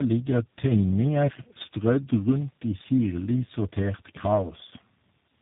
ligger tegninger strødd rundt i sirlig sortert kaos.